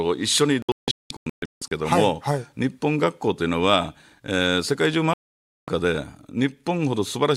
こう一緒に同時進行になりますけども、日本学校というのは、えー、世界中回中で日本ほど素晴ら